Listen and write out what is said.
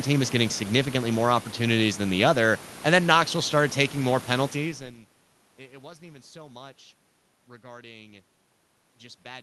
team is getting significantly more opportunities than the other, and then Knoxville started taking more penalties, and it, it wasn't even so much regarding just bad